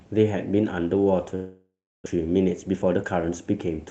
they had been underwater three minutes before the currents became too